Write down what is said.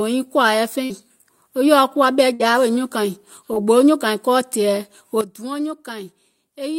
wo nyiŋ kòȧ yɛi feìŋ, wo yèɔ kuwa ɓɛ̀ɛ̀jȧa wèè nyuùŋ kȧìŋ, wò gboo nyùùŋ kɔɔ tɛ̀ɛ̀, wò duɔŋ nyuùŋ kȧìŋ,